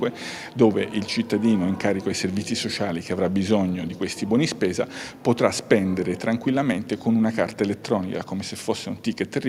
dove il cittadino in carico ai servizi sociali che avrà bisogno di questi buoni spesa potrà spendere tranquillamente con una carta elettronica come se fosse un ticket